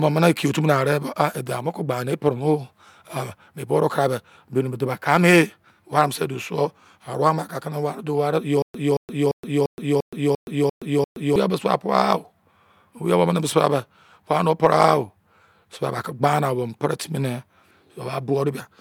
mo amene eki ye timi na are bo ah e dau mo ke gba me pre mo ah me bo de kruai me baini me diba ka ma ware me se do suo are ama ka na ware yo owei suwa paio owei owo bo ne pai no pre ya o so a ba ke gba na bo pre timi nee o ba nori be